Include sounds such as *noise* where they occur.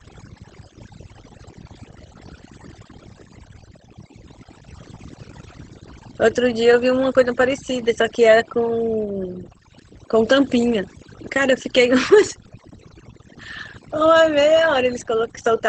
Outro dia eu vi uma coisa parecida, só que era com, com tampinha. Cara, eu fiquei *laughs* uma meia hora. Eles colo- soltaram